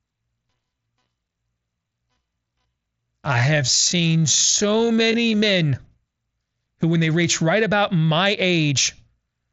I have seen so many men who, when they reach right about my age,